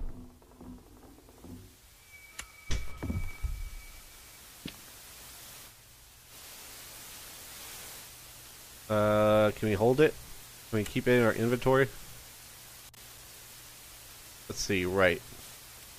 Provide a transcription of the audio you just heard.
Uh, can we hold it? Can we keep it in our inventory? Let's see, right.